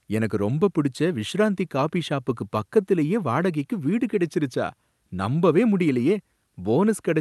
எனக்கு ரொம்ப பிடிச்ச விஷ்ராந்தி காபி ஷாப்புக்கு பக்கத்துலயே வாடகைக்கு வீடு கிடைச்சிருச்சா! நம்பவே முடியலையே! போனஸ் கிடைச்ச